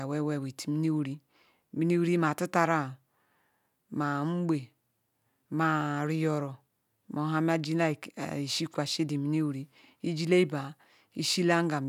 welk well with mini wuri mini wuri ma atitara mah ngbe mah ariyoru hah meji na shikwasi the mini wuri isile ibeh ishila ngam